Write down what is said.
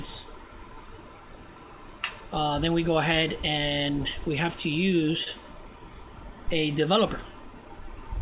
minutes uh, then we go ahead and we have to use a developer.